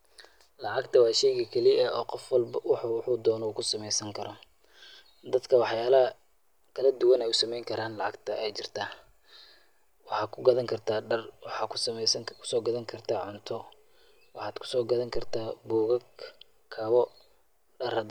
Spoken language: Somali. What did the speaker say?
Lacagta waa shayga keli eh oo qof walbo waxa waxa uu doono uu ku samaysankaro. Dadka wax yaalaha kala duwan ay u sameyn karaan lacagta ay jirta; waxay ku gadankartaa dhar, waxaa ku samaysankartaa ku soo gadan kartaa cunto, waxaad ku soo gadan kartaa buugag, kabo, dhar hadaay